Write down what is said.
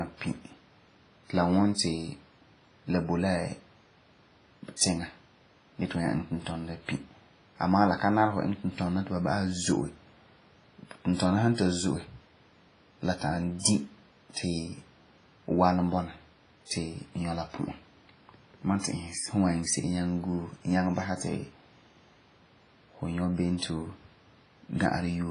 la basɛ pa'asɛ. La ka nari ti fu ba iŋɛ tintono la zo'e. Mam ti'isi ti fu wan iŋɛ se'em ta'am basɛ ti fu yubento ta'am ga'arɛ yue